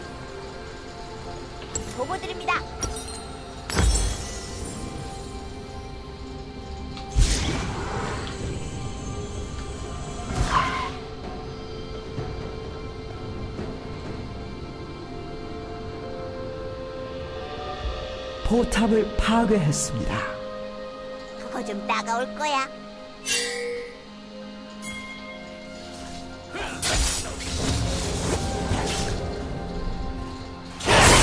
포탑을 파괴했습니다. 그거 좀 따가울 거야.